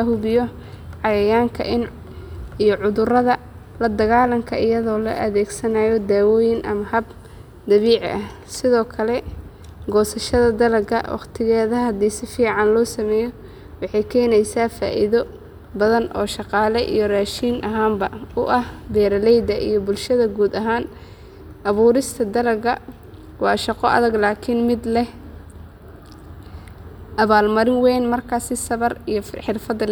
hubiyo cayayaanka iyo cudurrada la dagaalanka iyadoo la adeegsanayo daawooyin ama hab dabiici ah. Sidoo kale goosashada dalagga waqtigeeda haddii si fiican loo sameeyo waxay keenaysaa faa’iido badan oo dhaqaale iyo raashin ahaanba u ah beeraleyda iyo bulshada guud ahaan. Abuurista dalagga waa shaqo adag laakiin mid leh abaalmarin weyn marka si sabir iyo xirfad leh.